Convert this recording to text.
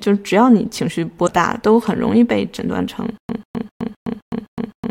就是只要你情绪波大，都很容易被诊断成